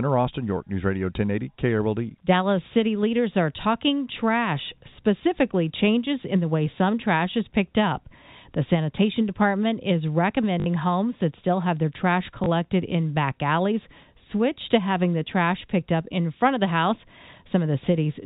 Center, Austin, York News Radio 1080, KRLD. Dallas city leaders are talking trash, specifically changes in the way some trash is picked up. The sanitation department is recommending homes that still have their trash collected in back alleys switch to having the trash picked up in front of the house. Some of the city's